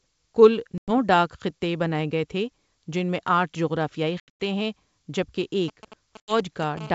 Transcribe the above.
کُل نو ڈاک خطے بنائے گئے تھے جن میں آٹھ جغرافیائی خطے ہیں جبکہ ایک فوج کا